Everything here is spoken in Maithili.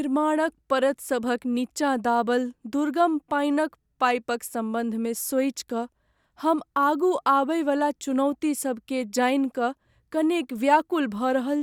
निर्माणक परतसभक नीचाँ दाबल दुर्गम पानिक पाइपक सम्बन्धमे सोचि कऽ हम आगू आबयवला चुनौतीसभकेँ जानि कऽ कनेक व्याकुल भऽ रहल